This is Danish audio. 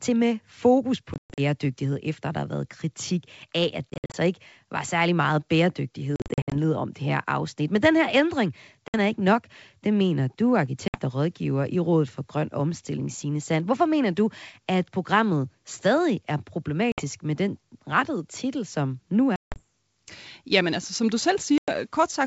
til med fokus på bæredygtighed, efter der har været kritik af, at det altså ikke var særlig meget bæredygtighed, det handlede om det her afsnit. Men den her ændring, den er ikke nok. Det mener du, arkitekt og rådgiver i Rådet for Grøn Omstilling, Signe Sand. Hvorfor mener du, at programmet stadig er problematisk med den rettede titel, som nu er? Jamen altså, som du selv siger, kort sagt,